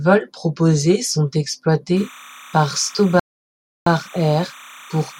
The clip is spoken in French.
vols proposés sont exploités par Stobart Air pour Aer